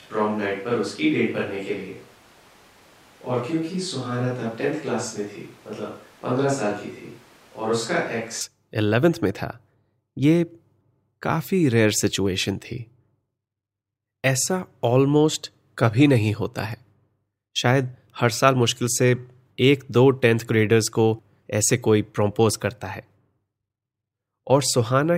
prom night पर उसकी date बनने के लिए और क्योंकि सुहाना तब टेंथ क्लास में थी मतलब पंद्रह साल की थी और उसका एक्स एलेवेंथ में था ये काफ़ी रेयर सिचुएशन थी ऐसा ऑलमोस्ट कभी नहीं होता है शायद हर साल मुश्किल से एक दो टेंथ ग्रेडर्स को ऐसे कोई प्रोपोज करता है और सुहाना